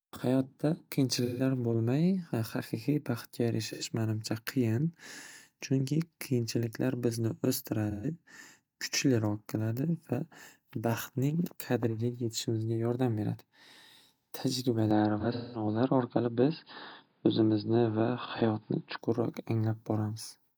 Hayotda qiyinchiliklar bo'lmay haqiqiy baxtga erishish manimcha qiyin. Chunki qiyinchiliklar bizni o'stiradi, kuchliroq qiladi va baxtning qadriga yetishimizga yordam beradi. Tajribalar va sinovlar orqali biz o'zimizni va hayotni chuqurroq anglab boramiz.